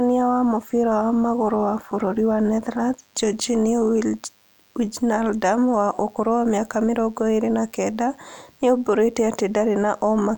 wa mũbĩra wa magũrũ wa bũrũri wa Netherlands Georginio Wijnaldum wa ũkũrũ wa mĩaka mĩrongo ĩrĩ na kenda, nĩaũmburĩte atĩ ndarĩ na ũma